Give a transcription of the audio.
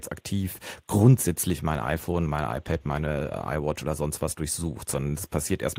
jetzt aktiv grundsätzlich mein iPhone, mein iPad, meine äh, iWatch oder sonst was durchsucht, sondern das passiert erstmal